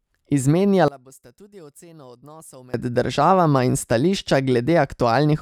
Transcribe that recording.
Izmenjala bosta tudi oceno odnosov med državama in stališča glede aktualnih